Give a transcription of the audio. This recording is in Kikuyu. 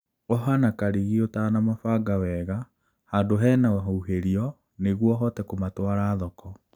Oha na karigi ũtanamabanga wega handũ hena huhĩrio nĩguo ũhote kũmatwara thoko